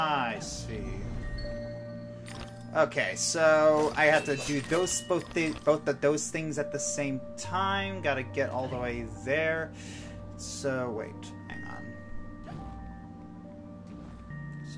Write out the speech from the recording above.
Okay, so I have to do those both the both of those things at the same time. Gotta get all the way there. So wait, hang on.